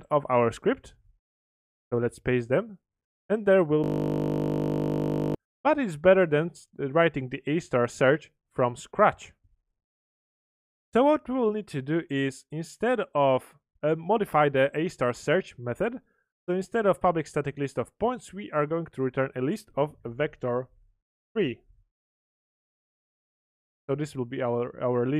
of our script. So let's paste them. And there will but it's better than uh, writing the A star search from scratch. So what we will need to do is instead of uh, modify the A star search method, so instead of public static list of points, we are going to return a list of vector 3. So this will be our, our list